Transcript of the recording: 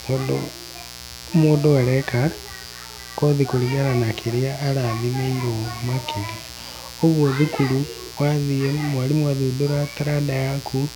tondũ mũndũ areka kothi kũringana na kĩrĩa arathimĩirwo makĩria, ũguo thukuru wathiĩ mwarimũ athundũra taranda yaku